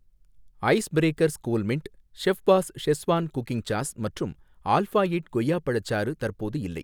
ice Breakers Coolmint, chef's schezwan cooking sauce மற்றும் alpha eight கொய்யா பழச்சாறு தற்போது இல்லை,